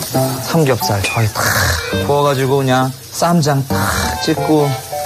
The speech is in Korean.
삼겹살 저기 탁 구워가지고 그냥 쌈장 탁 찍고